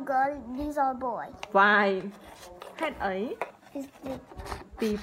girl, these are boy. Why? ហេតុអីពី